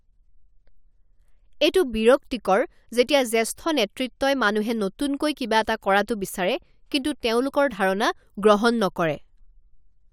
এইটো বিৰক্তিকৰ যেতিয়া জ্যেষ্ঠ নেতৃত্বই মানুহে নতুনকৈ কিবা এটা কৰাটো বিচাৰে কিন্তু তেওঁলোকৰ ধাৰণা গ্ৰহণ নকৰে।